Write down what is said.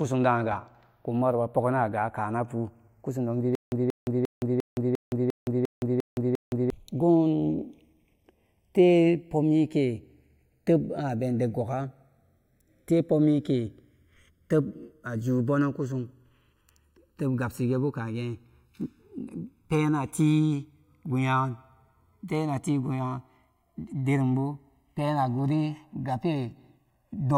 daga kumaro póóganaga kana póó kusum do ivibenan gonte pobmike tem abende goga te pobmike tem ajude bonen kasum tebgabsubu kage penati gayan dai nati guya dirumbu penaguri gape